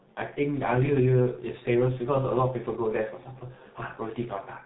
I think the aglio-olio is famous because a lot of people go there for supper ah roti-prata